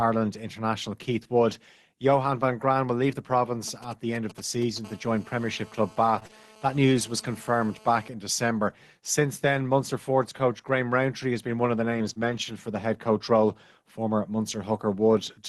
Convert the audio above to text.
Ireland international Keith Wood, Johann van Graan will leave the province at the end of the season to join Premiership club Bath. That news was confirmed back in December. Since then, Munster Ford's coach Graham Rowntree has been one of the names mentioned for the head coach role. Former Munster hooker Wood